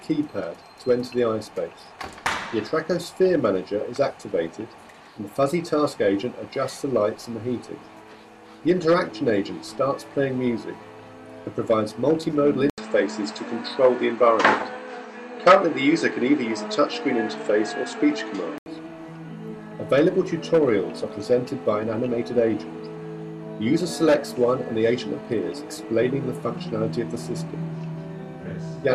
keypad to enter the iSpace. The Atraco Sphere Manager is activated and the fuzzy task agent adjusts the lights and the heating. The interaction agent starts playing music and provides multimodal interfaces to control the environment. Currently the user can either use a touchscreen interface or speech commands. Available tutorials are presented by an animated agent. The user selects one and the agent appears, explaining the functionality of the system.